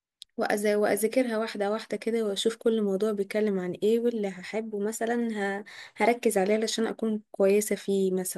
وأز... وأذاكرها واحدة واحدة كده وأشوف كل موضوع بيتكلم عن إيه واللي هحبه مثلا ه... هركز عليه علشان أكون كويسة فيه مثلا